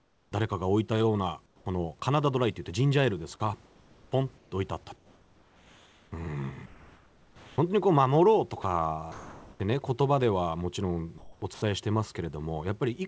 誰かが置いたようなこのカナダドライって言ってジンジャーエールですかポンと置いてあったとうん本当にこう守ろうとかってね言葉ではもちろんお伝えしてますけれどもやっぱり育